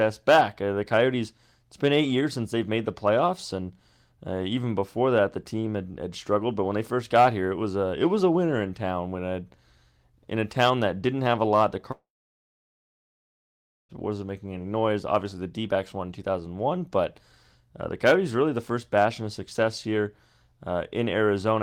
back. Uh, the Coyotes, it's been eight years since they've made the playoffs, and uh, even before that, the team had, had struggled. But when they first got here, it was a it was a winner in town. When I, in a town that didn't have a lot, the Cardinals but wasn't making any noise. Obviously, the D-backs won in 2001, but uh, the Coyotes really the first bastion of success here uh, in Arizona